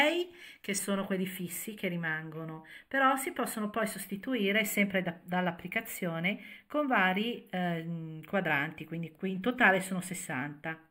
sei che sono quelli fissi che rimangono, però si possono poi sostituire sempre da, dall'applicazione con vari eh, quadranti, quindi qui in totale sono 60